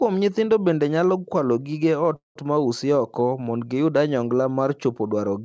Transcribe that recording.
kuom nyithindo bende nyalo kwalo gige ot ma usi oko mondo giyud onyongla mar chopo dwarogi